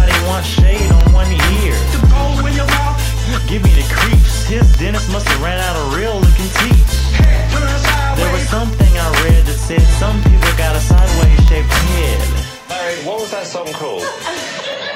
want shade on one ear? The in your mouth. Give me the creeps. His dentist must have ran out of real looking teeth. sideways. There was something I read that said some people got a sideways shaped head. Larry, what was that song called?